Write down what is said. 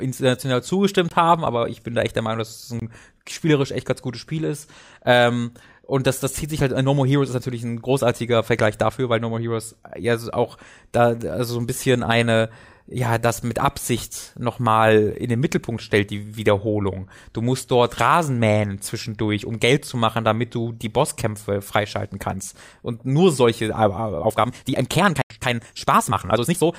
international zugestimmt haben, aber ich bin da echt der Meinung, dass es ein spielerisch echt ganz gutes Spiel ist. Ähm, und das, das zieht sich halt, äh, No More Heroes ist natürlich ein großartiger Vergleich dafür, weil No More Heroes ja auch da also so ein bisschen eine ja, das mit Absicht nochmal in den Mittelpunkt stellt, die Wiederholung. Du musst dort Rasen mähen zwischendurch, um Geld zu machen, damit du die Bosskämpfe freischalten kannst. Und nur solche Aufgaben, die im Kern keinen kein Spaß machen. Also es ist nicht so,